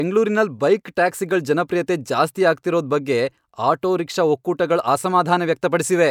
ಬೆಂಗ್ಳೂರಿನಲ್ bike ಟ್ಯಾಕ್ಸಿಗಳ್ ಜನಪ್ರಿಯತೆ ಜಾಸ್ತಿ ಆಗ್ತಿರೋದ್ ಬಗ್ಗೆ ಆಟೋ ರಿಕ್ಷಾ ಒಕ್ಕೂಟಗಳ್ ಅಸ್ಮಾಧಾನ ವ್ಯಕ್ತಪಡ್ಸಿವೆ.